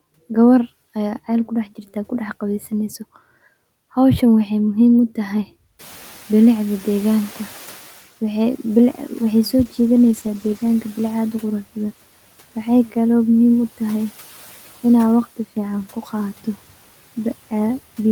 gawar ayaa ceel kudaxjirto kudax qawesaneyso. Howshan waxey muhiim utahay bilicda deeganka waxey soojidhaneysa degaanka bilic aad uqurux badan. Waxey kale oo muhiim utahay in ad waqti fican kuqaadhato